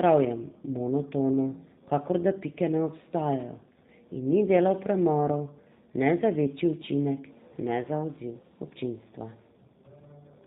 Bral je monotono, kakor da pike ne obstajajo, in ni delal premorov ne za večji učinek ne za odziv občinstva.